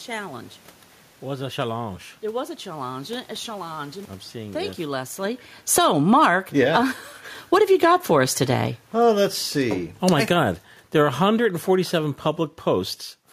challenge. It was a challenge. It was a challenge. A challenge. I'm seeing. Thank this. you, Leslie. So, Mark. Yeah. Uh, what have you got for us today? Oh, let's see. Oh my I- God. There are 147 public posts for